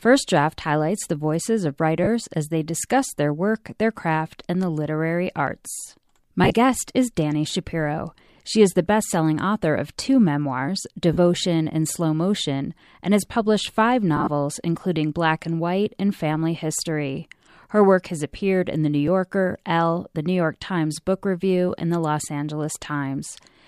First Draft highlights the voices of writers as they discuss their work, their craft, and the literary arts. My guest is Dani Shapiro. She is the best selling author of two memoirs, Devotion and Slow Motion, and has published five novels, including Black and White and Family History. Her work has appeared in The New Yorker, Elle, The New York Times Book Review, and The Los Angeles Times.